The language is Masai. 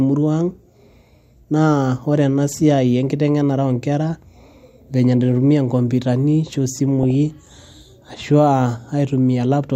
tenamurua aang naa ore enasiai enkitengenare onkera venye naitumia komputani osimui ashu aa aitumia laptop